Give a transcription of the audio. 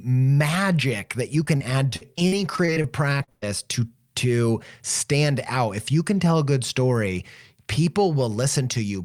magic that you can add to any creative practice to to stand out. If you can tell a good story, people will listen to you,